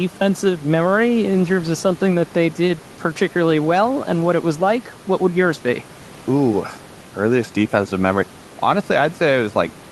defensive memory in terms of something that they did particularly well and what it was like. What would yours be? Ooh, earliest defensive memory. Honestly, I'd say it was like